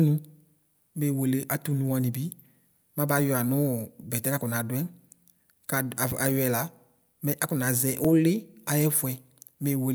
mewele atʋnʋ wanibi mabayɔ anʋ bɛtɛ kakɔnadʋɛ kaƒ kayɔɛ la mɛ akɔnaʒɛ ʋli ayɛfuɛ mewele